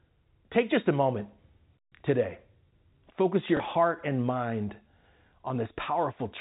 Take just a moment today. Focus your heart and mind on this powerful